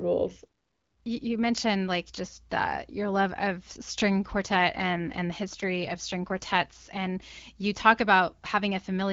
rules you mentioned like just uh, your love of string quartet and and the history of string quartets and you talk about having a